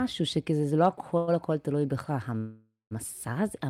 במשהו, שכזה, זה לא הכל הכל תלוי בך. המסע הזה,